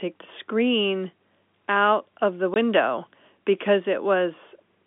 take the screen out of the window because it was